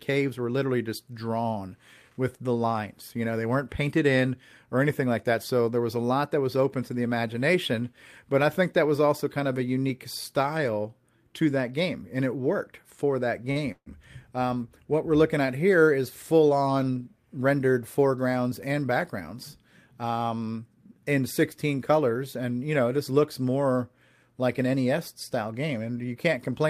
caves were literally just drawn with the lines. You know, they weren't painted in or anything like that. So there was a lot that was open to the imagination. But I think that was also kind of a unique style to that game, and it worked for that game. Um, what we're looking at here is full on rendered foregrounds and backgrounds. Um, in 16 colors and you know it just looks more like an NES style game and you can't complain